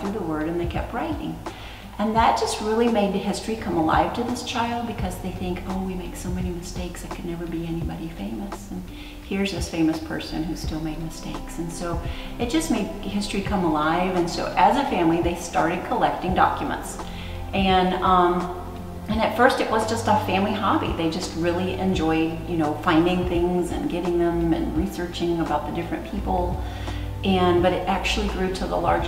through the word and they kept writing. And that just really made the history come alive to this child because they think, oh, we make so many mistakes, I could never be anybody famous. And here's this famous person who still made mistakes. And so it just made history come alive. And so as a family, they started collecting documents. And, um, and at first it was just a family hobby. They just really enjoyed, you know, finding things and getting researching about the different people. And, but it actually grew to the largest